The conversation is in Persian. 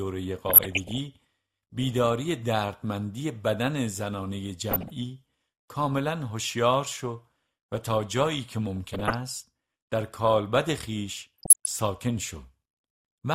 دوره قاعدگی بیداری دردمندی بدن زنانه جمعی کاملا هوشیار شو و تا جایی که ممکن است در کالبد خیش ساکن شو